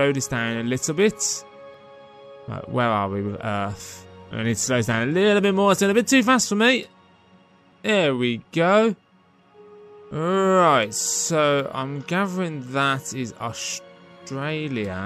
this down a little bit. Right, where are we with Earth? I need to slow down a little bit more. It's a little bit too fast for me. There we go. Right, so I'm gathering that is Australia.